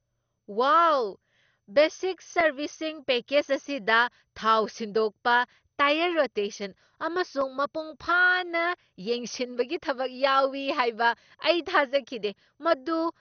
ꯋꯥꯎ, basic ꯁꯔꯕꯤꯁꯤꯡ package ꯑꯁꯤꯗ ꯊꯥꯎ ꯁꯤꯟꯗꯣꯛꯄ, ꯇꯥꯏꯌꯔ ꯔꯣꯇꯦꯁꯟ, ꯑꯃꯁꯨꯡ ꯃꯄꯨꯡꯐꯥꯅ ꯌꯦꯡꯁꯤꯟꯕꯒꯤ ꯊꯕꯛ ꯌꯥꯎꯢ ꯍꯥꯏꯕ ꯑꯩ ꯊꯥꯖꯈꯤꯗꯦ꯫ ꯃꯗꯨ